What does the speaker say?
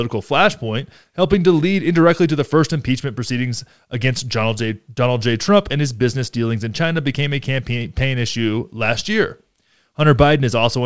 political flashpoint, helping to lead indirectly to the first impeachment proceedings against Donald J. Donald J. Trump, and his business dealings in China became a campaign issue last year. Hunter Biden is also